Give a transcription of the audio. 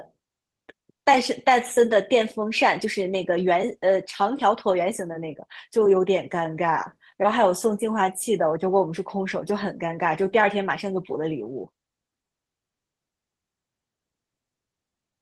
戴森戴森的电风扇，就是那个圆呃长条椭圆形的那个，就有点尴尬。然后还有送净化器的，我就问我们是空手，就很尴尬，就第二天马上就补了礼物。